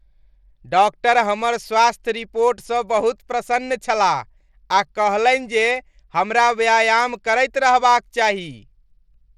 Doctor हमर स्वास्थ्य रिपोर्टसँ बहुत प्रसन्न छलाह आ कहलनि जे हमरा व्यायाम करैत रहबाक चाही।